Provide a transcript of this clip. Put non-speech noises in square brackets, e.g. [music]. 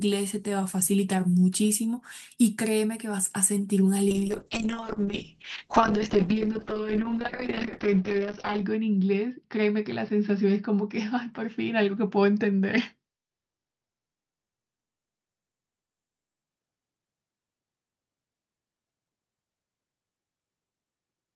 inglés se te va a facilitar muchísimo y créeme que vas a sentir un alivio enorme. Cuando estés viendo todo en húngaro y de repente veas algo en inglés, créeme que la sensación es como que, [laughs] ay, por fin, algo que puedo entender.